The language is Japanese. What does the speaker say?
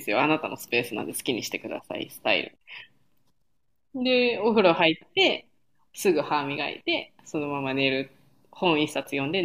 すよ。あなたのスペースなんで好きにしてください、スタイル。で、お風呂入って、すぐ歯磨いて、そのまま寝る。本一冊読んで